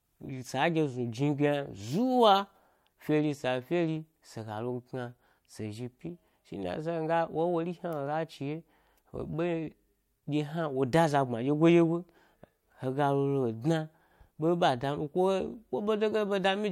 Sa geznu gbu jni ge yna zuwa feri sayi efye ri alo kna se zhi’ pi shine ya sa nga ewori hnalo miga chiye e be ɗye wo da za gbma ɗyegoi dyegoi hega lo helo ɗna, ɓeɓe da, ko, ko ɓede ge a ɓe dami